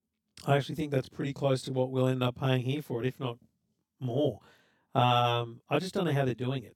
I actually think that's pretty close to what we'll end up paying here for it, if not more. Um, I just don't know how they're doing it